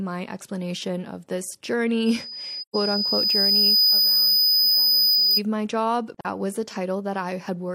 my explanation of this journey, quote unquote journey, around deciding to leave my job. That was a title that I had worked